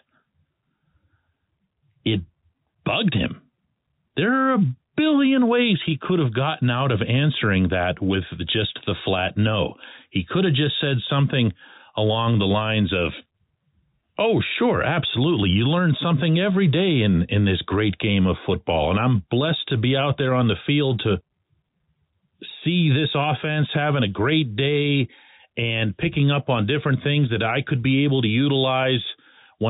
it bugged him. There are a billion ways he could have gotten out of answering that with just the flat no. He could have just said something along the lines of, Oh, sure, absolutely. You learn something every day in, in this great game of football. And I'm blessed to be out there on the field to see this offense having a great day and picking up on different things that I could be able to utilize when